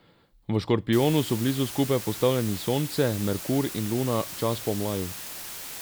V Škorpijonu so blizu skupaj postavljeni Sonce, Merkur in Luna, čas po mlaju.